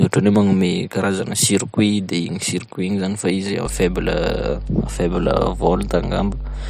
otrany hoe magnome karazana circuit i, de igny circuit igny zany fa izy faible faible volte angamba,